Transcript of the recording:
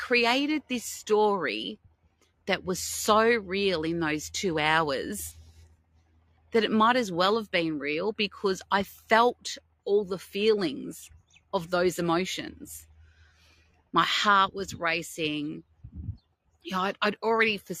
created this story that was so real in those two hours that it might as well have been real because I felt all the feelings of those emotions. My heart was racing. You know, I'd, I'd already